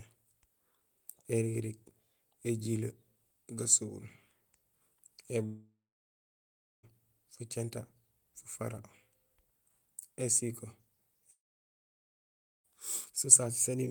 érigirig, éjilee, gasobul, ébook, fucinta, fufara, ésiko, So sasé saan